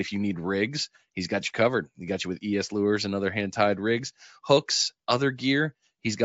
if you need rigs, he's got you covered. He got you with ES lures and other hand tied rigs, hooks, other gear. He's